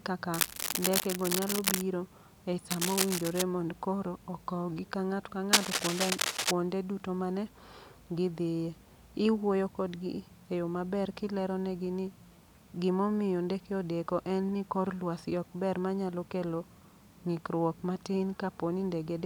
kaka ndeke go nyalo biro ei samo winjore mondo koro okow gi ka ng'ato ka ng'ato kuonde kuonde duto mane gidhiye. Iwuoyo kodgi e yo maber kileronegi ni gimomiyo ndeke odeko en ni kor lwasi ok ber. Ma nyalo kelo ng'ikruok matin kaponi ndege